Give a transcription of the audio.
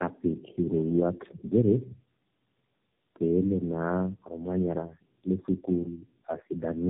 apik iroruat njere, peelo naa ormanyara lesukuul asidanu.